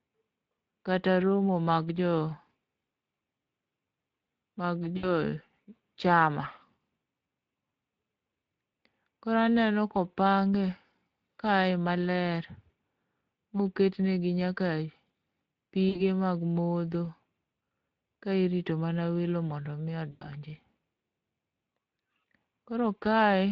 kata romo mag jo chama. Koro aneno kopang kae maler moket negi nyaka pige mag modho, ka irito mana welo mondo omi odonji. Koro kae